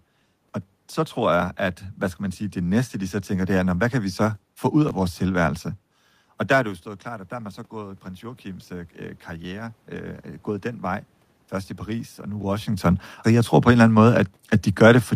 Og så tror jeg, at, hvad skal man sige, det næste, de så tænker, det er, hvad kan vi så få ud af vores tilværelse? Og der er det jo stået klart, at der er man så gået prins Joachims øh, øh, karriere, øh, gået den vej, først i Paris og nu Washington. Og jeg tror på en eller anden måde, at, at de gør det,